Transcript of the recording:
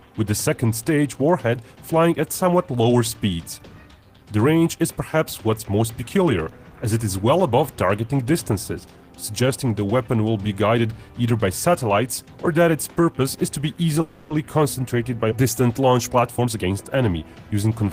with the second stage warhead flying at somewhat lower speeds, the range is perhaps what's most peculiar, as it is well above targeting distances, suggesting the weapon will be guided either by satellites or that its purpose is to be easily concentrated by distant launch platforms against enemy, using